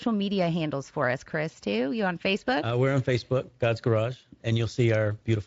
media handles for us, Chris, too? You on Facebook? Uh, we're on Facebook, God's Garage, and you'll see our beautiful